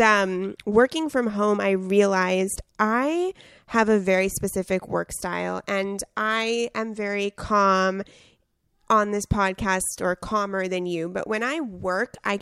um, working from home, I realized I have a very specific work style and I am very calm on this podcast or calmer than you, but when I work, I